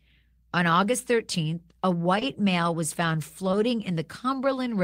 on August 13th, a white male was found floating in the Cumberland